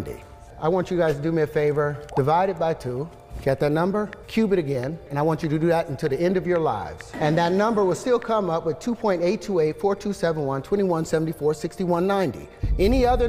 I want you guys to do me a favor. Divide it by 2. Get that number, cube it again, and I want you to do that until the end of your lives. And that number will still come up with 2.828, 4271, 2174, 6190. Any other